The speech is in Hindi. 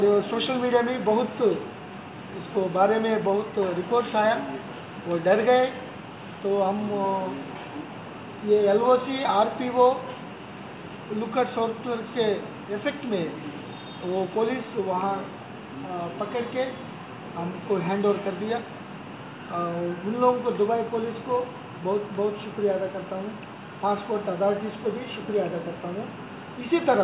सोशल मीडिया में बहुत इसको बारे में बहुत रिपोर्ट्स आया वो डर गए तो हम ये L O C R P O lookout सॉर्टर के इफेक्ट में वो पुलिस वहाँ पकड़ के हमको हैंड ओवर कर दिया उन लोगों को दुबई पुलिस को बहुत बहुत शुक्रिया अदा करता हूँ पासपोर्ट अथॉरिटीज़ को भी शुक्रिया अदा करता हूँ इसी